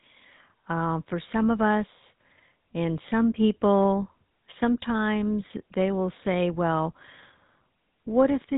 Um, for some of us and some people, sometimes they will say, Well, what if this